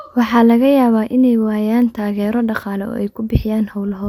Waxa laga yaabaa inay waayaan taageero dhaqaale oo ay ku bixiyaan hawlahooda.